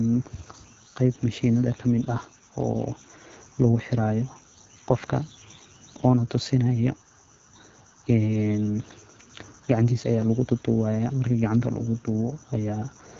qeyb mashinada kamid ah oo luguxirayo qofka ona tusinayo ee gacantisa aya luguxiraya marki